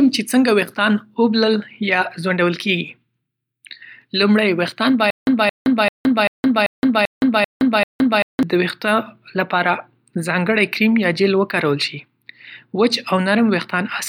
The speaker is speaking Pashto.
چې څنګه وېښتان اوبلل یا ځونډول کېږي. لومړی، وېښتان باید د وېښتو لپاره ځانګړی کریم یا جېل وکارول شي. وچ او نرم وېښتان